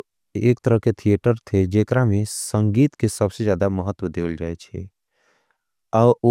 एक तरह के थियेटर थे जेकरा में संगीत के सबसे जदा महत्व देवल जाएच्छे।